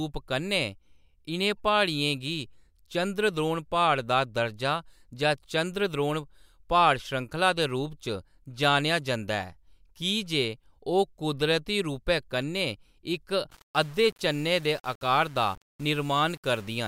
रूप कन्नै, इʼनें प्हाड़ियें गी चंद्रद्रोण प्हाड़ दा दर्जा जां चंद्रद्रोण प्हाड़ श्रृंखला दे रूप च जानेआ जंदा ऐ की जे ओह्‌‌ कुदरती रूपै कन्नै इक अद्धे चन्नै दे आकार दा निर्माण करदियां